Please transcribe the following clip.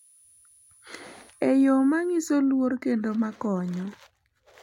E yo ma nyiso luor kendo ma konyo.